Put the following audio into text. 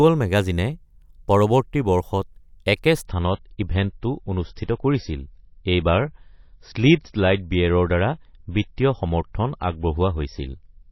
মেগাজিন-এ পৰৱৰ্তী বছৰ একে স্থানত ইভেণ্টটো অনুষ্ঠিত কৰিছিল, এইবাৰ শ্লিটজ লাইট বিয়েৰৰ দ্বাৰা বিত্তীয় সমৰ্থন আগবঢ়োৱা হৈছিল।